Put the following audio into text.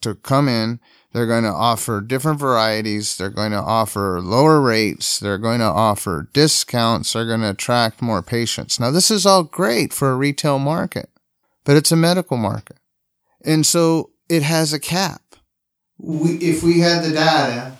to come in they're going to offer different varieties. They're going to offer lower rates. They're going to offer discounts. They're going to attract more patients. Now, this is all great for a retail market, but it's a medical market. And so it has a cap. We, if we had the data,